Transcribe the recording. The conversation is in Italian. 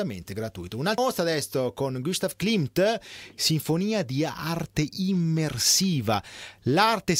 gratuito. Un'altra mostra adesso con Gustav Klimt, Sinfonia di arte immersiva. L'arte